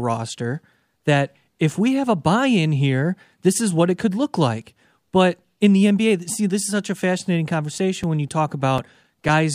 roster that if we have a buy in here, this is what it could look like. But in the NBA, see, this is such a fascinating conversation when you talk about guys